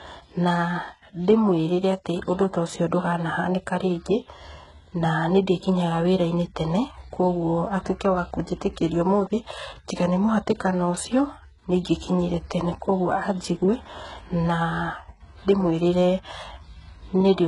na ndĩmwĩrĩre ũndũ ta ũcio ndukanahanĩka rĩngĩ na nĩ ndĩkĩnyaga wĩra-inĩ tene kogũo atũĩke wa kũnjĩtĩkĩria ũmũthe tiga nĩ mũhatĩkano ũcio nĩ ingĩkinyire tene kogũo anjigũe na ndĩmwĩrĩre nĩ